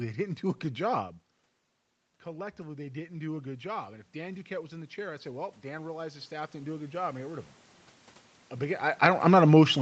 they didn't do a good job. Collectively, they didn't do a good job. And if Dan Duquette was in the chair, I'd say, well, Dan realized his staff didn't do a good job and get rid of him. Uh, I, I don't. I'm not emotionally